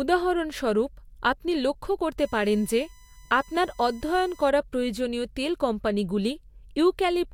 উদাহরণস্বরূপ, আপনি লক্ষ্য করতে পারেন যে আপনার অধ্যয়ন করা প্রয়োজনীয় তেল কোম্পানিগুলি, ইউক্যালিপটাস